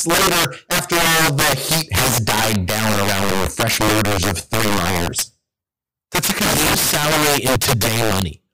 later after all the heat has died down around the fresh murders of three miners. That's like a As year's the, salary in today money.